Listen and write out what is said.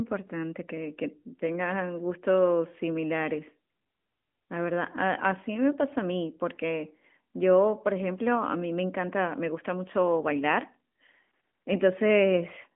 importante, que, que tengan gustos similares. La verdad, a- así me pasa a mí, porque yo, por ejemplo, a mí me encanta, me gusta mucho bailar, entonces